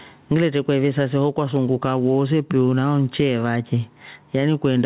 ngiletrekwa ivesa se ho kwasunguka woose piu nao ncheeva chi